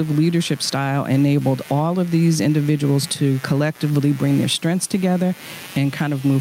leadership style enabled all of these individuals to collectively bring their strengths together and kind of move